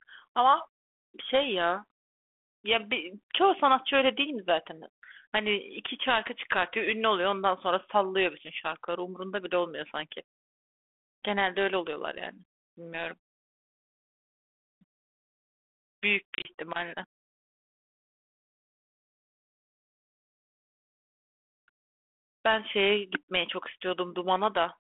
Ama şey ya. Ya bi- çoğu sanatçı öyle değil mi zaten? Hani iki şarkı çıkartıyor, ünlü oluyor, ondan sonra sallıyor bütün şarkıları. Umurunda bile olmuyor sanki. Genelde öyle oluyorlar yani. Bilmiyorum. Büyük bir ihtimalle. Ben şeye gitmeyi çok istiyordum Duman'a da.